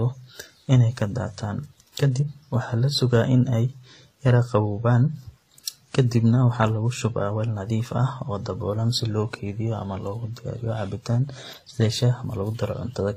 inay ka daataan. Ka dib waxaa la sugaa in ay yara qaboojaan kadibna waxaa lagu shubaa weel nadiif ah oo daboolan si loo kaydiyo ama loogu diyaariyo cabitaan sida shaah ama lagu daro cuntada